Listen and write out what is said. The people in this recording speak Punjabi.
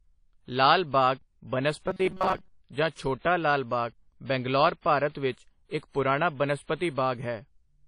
ਲਾਲ ਬਾਗ ਬਨਸਪਤੀ ਬਾਗ ਜਾਂ ਛੋਟਾ ਲਾਲ ਬਾਗ ਬੰਗਲੌਰ, ਭਾਰਤ ਵਿੱਚ ਇੱਕ ਪੁਰਾਣਾ ਬਨਸਪਤੀ ਬਾਗ ਹੈ।